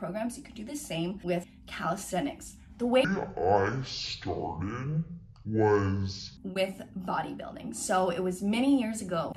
programs, you could do the same with calisthenics. The way I started was with bodybuilding. So it was many years ago